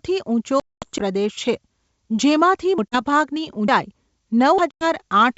ઊંચો ઉચ્ચપ્રદેશ છે, જેમાંથી મોટાભાગની ઊંચાઈ નવ હજાર